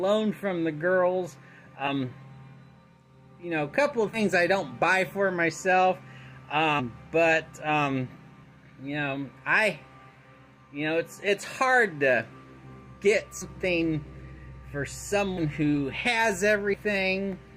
cologne from the girls um, you know, a couple of things I don't buy for myself, um, but um, you know, I, you know, it's it's hard to get something for someone who has everything